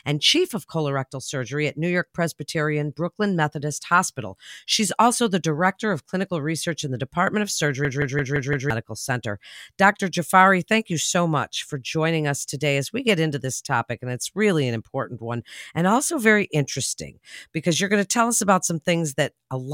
and chief of colorectal surgery at New York Presbyterian Brooklyn Methodist Hospital. She's also the director of clinical research in the Department of Surgery Medical Center. Dr. Jafari, thank you so much for joining us today as we get into this topic, and it's really an important one and also very interesting because you're going to tell us about about some things that a lot